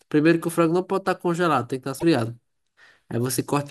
Primeiro que o frango não pode estar congelado, tem que estar resfriado. Aí você corta